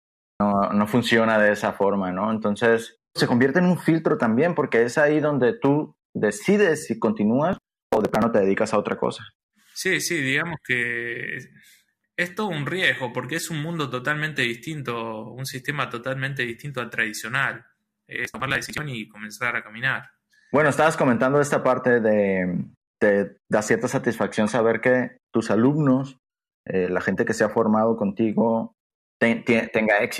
no, no funciona de esa forma, ¿no? Entonces, se convierte en un filtro también porque es ahí donde tú decides si continúas o de plano te dedicas a otra cosa. Sí, sí, digamos que es todo un riesgo porque es un mundo totalmente distinto, un sistema totalmente distinto al tradicional. Es tomar la decisión y comenzar a caminar. Bueno, estabas comentando esta parte de, te da cierta satisfacción saber que tus alumnos, eh, la gente que se ha formado contigo, tenga